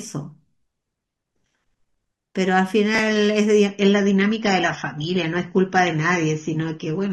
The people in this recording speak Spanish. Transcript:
eso. Pero al final es, di- es la dinámica de la familia, no es culpa de nadie, sino que, bueno,